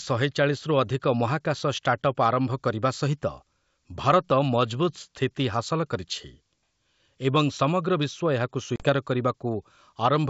ଶହେ ଚାଳିଶରୁ ଅଧିକ ମହାକାଶ ଷ୍ଟାର୍ଟଅପ୍ ଆରମ୍ଭ କରିବା ସହିତ ଭାରତ ମଜଭୁତ ସ୍ଥିତି ହାସଲ କରିଛି, ଏବଂ ସମଗ୍ର ବିଶ୍ୱ ଏହାକୁ ସ୍ୱୀକାର କରିବାକୁ ଆରମ୍ଭ